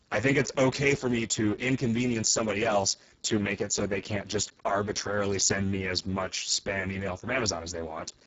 I think it's okay for me to inconvenience somebody else to make it so they can't just arbitrarily send me as much spam email from Amazon as they want.